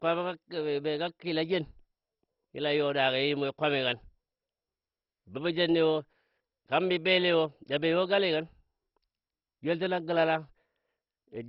kwaamagɔ ki be ga kilajen yila ja you a daagɔ jə yimwoi kwamigən, bə bəbɔ jenne wo, kambi bele wo ja bewo gali gən joultən a gəlala ja